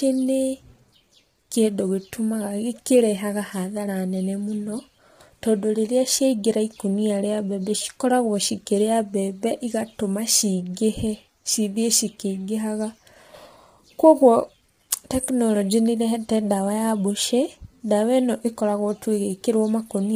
nĩ kĩndũ gĩtũmaga, kĩrehaga hathara tondũ rĩrĩa ciaingĩra ikũnia rĩa mbembe cikoragwo cikĩrĩa mbembe igatũma cingĩhe, cithiĩ cikĩingĩhaga. Kũoguo tekinoronjĩ nĩ ĩrehete ndawa ya mbũca, ndawa ĩno ĩkoragwo tu ĩgĩkĩrwo makũnia